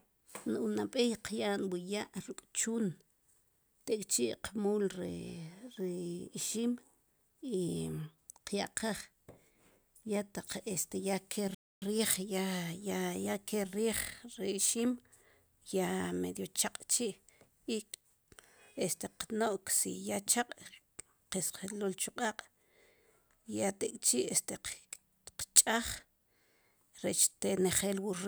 Nu nab'ej qyan wu ya' ruk' chun tek' chi qmul ri ri ixim i qyaqaj yataq' este ya ke rij ya ya kerij ri ixim ya medio cheqchi i este qnok si ya cheq' qesjelul chu q'aq' ya tek' chi este tqch'aj rech te njel wu